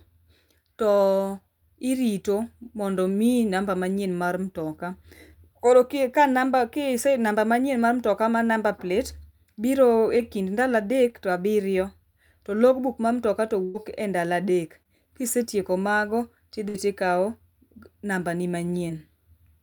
to irito mondo miyi namba manyien mar mtoka. Koro ka namba, kise, namba manyien mar mtoka mar number plate biro ekind ndalo adek to abiro, to log book mar mtoka to wuok e ndalo adek. Kisetieko mago tidhi tikao namba ni manyien